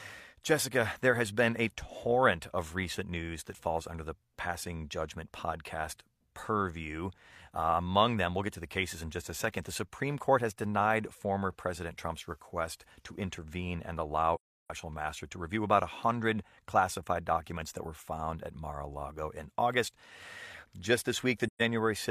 Jessica, there has been a torrent of recent news that falls under the Passing Judgment podcast purview. Uh, among them, we'll get to the cases in just a second. The Supreme Court has denied former President Trump's request to intervene and allow special master to review about 100 classified documents that were found at Mar a Lago in August. Just this week, the January